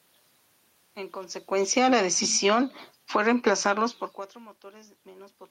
En consecuencia, la decisión fue reemplazarlos por cuatro motores menos